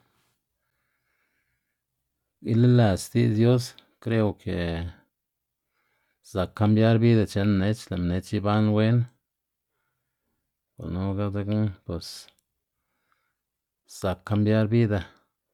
ilelëdz xti'dz dios kreo ke zak kambiar bida chen mnech, lë' mnech iban wen gunuga dzekna bos zak kambiar bida